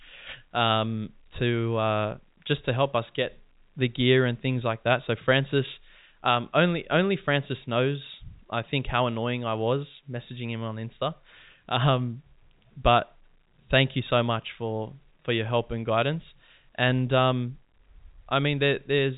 um, to uh, just to help us get the gear and things like that. So Francis, um, only only Francis knows. I think how annoying I was messaging him on Insta, um, but thank you so much for for your help and guidance. And um, I mean, there, there's